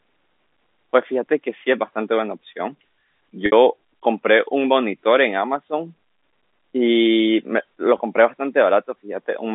Pues fíjate que sí es bastante buena opción. Yo compré un monitor en Amazon y me- lo compré bastante barato, fíjate, un